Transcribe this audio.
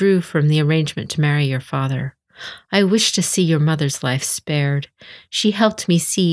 from the arrangement to marry your father, I wished to see your mother's life spared. She helped me see